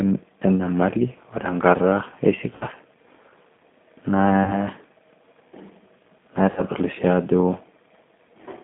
enyamali o tenkata e sikarr naa naitadol sii ajo